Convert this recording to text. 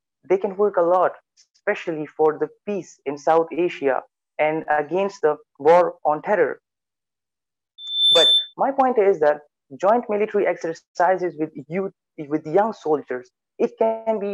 they can work a lot especially for the peace in south asia and against the war on terror but my point is that joint military exercises with youth, with young soldiers, it can be